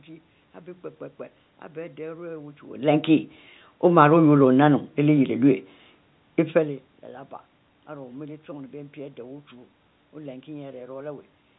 ari ILyiel endieh ori kie leh lernu mpi ari kie leh lernu leh mpi ari kie lehlernu epo epo ifiele ari lehbie ari ochienn mpi ade ochu oninu oru-kie yurro lyiele